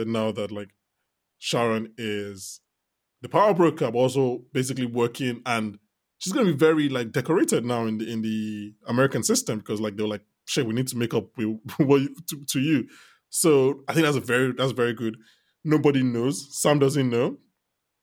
now that like Sharon is the power broker, but also basically working and she's gonna be very like decorated now in the in the American system because like they're like, shit, we need to make up with, to, to you. So I think that's a very that's very good. Nobody knows. Sam doesn't know.